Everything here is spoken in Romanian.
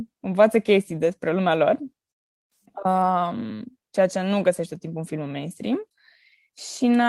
învață chestii despre lumea lor, um, ceea ce nu găsești tot timpul în filmul mainstream. Și în